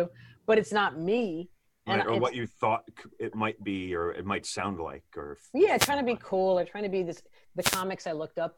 but it's not me or what you thought it might be or it might sound like or yeah trying to be cool or trying to be this the comics i looked up